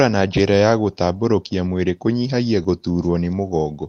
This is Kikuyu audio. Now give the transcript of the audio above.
na njĩra ya gũtambũrũkĩa mwĩrĩ kũnyĩhagĩa gũtũrwo nĩ mũgongo